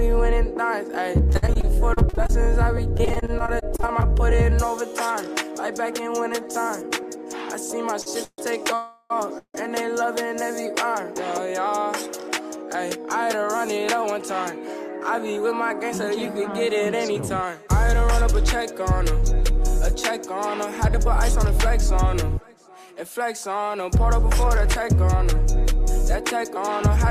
be winning dimes. Ayy, thank you for the blessings I be getting all the time. I put in overtime, like back in winter time. I see my shit take off, and they loving every rhyme. Yeah, yeah, ayy, I had to run it up one time. I be with my gang so you could get it anytime. I had to run up a check on them, a check on them. Had to put ice on the flex on them and flex on them. Pulled up before the tech on them. That tech on them. Had